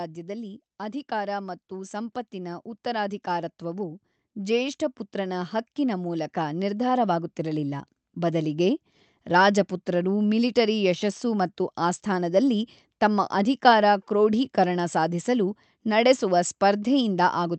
ಸಾಮ್ರಾಜ್ಯದಲ್ಲಿ ಅಧಿಕಾರ ಮತ್ತು ಸಂಪತ್ತಿನ ಉತ್ತರಾಧಿಕಾರತ್ವವು ಜ್ಯೇಷ್ಠಪುತ್ರನ ಹಕ್ಕಿನ ಮೂಲಕ ನಿರ್ಧಾರವಾಗುತ್ತಿರಲಿಲ್ಲ, ಬದಲಿಗೆ ರಾಜಪುತ್ರರು ಮಿಲಿಟರಿ ಯಶಸ್ಸು ಮತ್ತು ಆಸ್ಥಾನದಲ್ಲಿ ತಮ್ಮ ಅಧಿಕಾರ ಕ್ರೋಢೀಕರಣ ಸಾಧಿಸಲು ನಡೆಸುವ ಸ್ಪರ್ಧೆಯಿಂದ